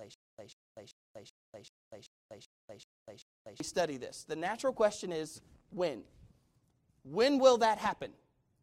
we study this. The natural question is when? When will that happen?